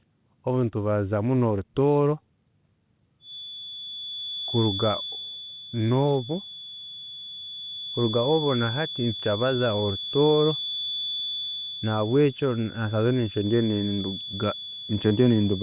nitubaza muno orutooro kuruga obu nahati nitubaza orutooro nahabwekyo nasaaha zinu nikyo ndiyo nindubaliza